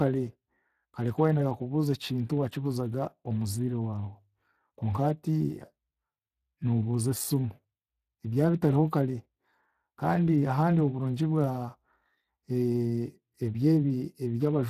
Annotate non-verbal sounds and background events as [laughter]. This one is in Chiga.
kare, kare kuwaayendaga kubuuza ekintu waakibuuzaga omuziire waawe, konka hati, noobuuza esimu, ebyabitariho kare kandi ahandi oburungi bwa [hesitation] ebyebi eby'abajungu